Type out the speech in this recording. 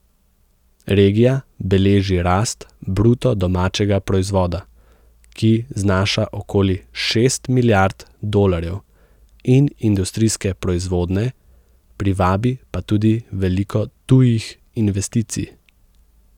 Regija beleži rast bruto domačega proizvoda, ki znaša okoli šest milijard dolarjev, in industrijske proizvodnje, privabi pa tudi veliko tujih investicij.